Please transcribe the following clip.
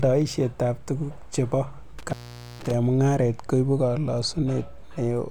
Oldoisietab tuguk che bo eng mungaret koibu kalosunet ne o